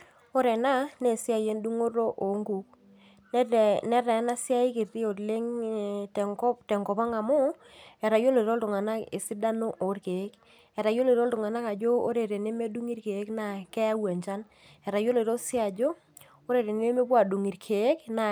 Ore ena naa esiai endungoto oonkuk nataa ena siai kiti tenkopang' amu etayioloito iltunganak esidano orkeek, etayioloito iltunganak ajo tenemedungi ilkeek naa keeu enjan. Atayioloito sii ajo tenemepuo aadungu ilkeek naa